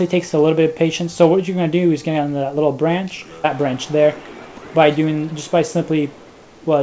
takes a little bit of patience. So what you're going to do is get on that little branch, that branch there, by doing just by simply